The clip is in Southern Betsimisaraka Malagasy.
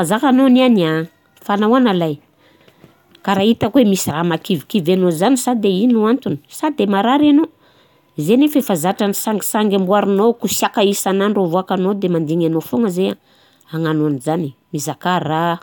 nizakazaka anao nieny an, fa nahoana lahy? Karaha hitako hoe misy raha mahakivikivy anao zany sa de ino antony? Sa de marary anao? Zay ne f'efa zatra misangisangy amboarinao kosiaka isanandro, avoakanao de mandigny anao foana zahay an hagnano anjany. Mizakà raha!